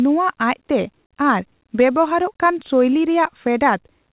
ᱱᱚᱣᱟ ᱟᱡᱽᱛᱮ ᱟᱨ ᱵᱮᱣᱦᱟᱨᱟᱚᱜ ᱠᱟᱱ ᱥᱳᱭᱞᱤ ᱨᱮᱭᱟᱜ ᱯᱷᱮᱰᱟᱛ